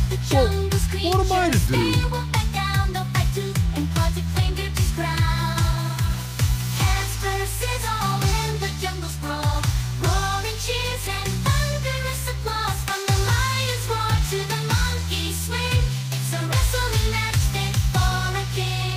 well, what am I to do?